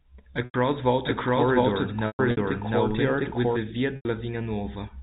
A cross-vaulted corridor now linked the courtyard with the Via della Vigna Nuova.